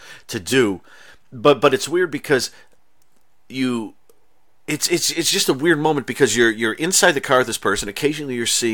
to do, but but it's weird because you it's it's it's just a weird moment because you're you're inside the car of this person. Occasionally, you're seeing